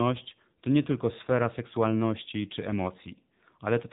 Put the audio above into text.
to nie tylko sfera seksualności czy emocji, ale to też